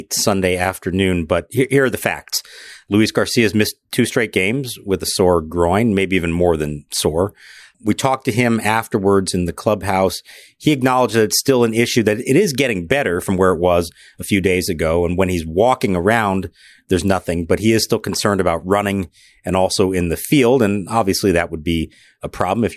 Sunday afternoon, but here, here are the facts. Luis Garcia's missed two straight games with a sore groin, maybe even more than sore. We talked to him afterwards in the clubhouse. He acknowledged that it's still an issue, that it is getting better from where it was a few days ago. And when he's walking around, there's nothing, but he is still concerned about running and also in the field. And obviously, that would be a problem if